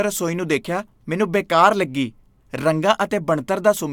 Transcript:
ਰਸੋਈ ਨੂੰ ਦੇਖਿਆ, ਮੈਨੂੰ ਬੇਕਾਰ ਲੱਗੀ , ਰੰਗਾਂ ਅਤੇ ਬਣਤਰ ਦਾ